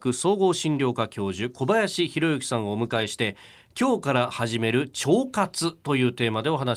総合診療科教授小林博之さんをお迎えして今日から始める腸活というテーマでお話